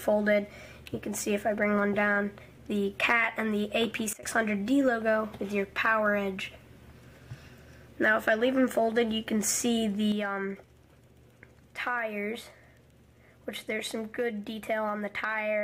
folded. You can see if I bring one down, the cat and the AP600D logo with your power edge. Now if I leave them folded, you can see the um, tires, which there's some good detail on the tires,